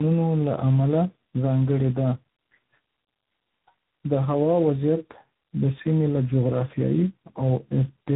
له امله ځانګړې ده. د هوا وضعیت د سیمې له جغرافیې او